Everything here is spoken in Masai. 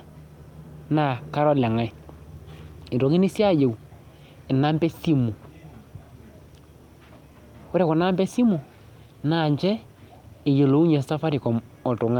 naa kara oleng'ae eitoki sii aayieu inamba esimu ore kuna amba esimu naa ninche eyielounyie Safaricom oltung'ani